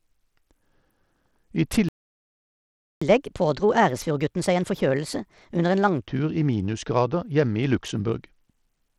I tillegg pådro Eresfjord-gutten seg en forkjølelse under en langtur i minusgrader hjemme i Luxembourg.